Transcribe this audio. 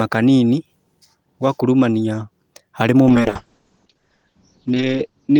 kanini ũgakurumania harĩ mũmera. Nĩ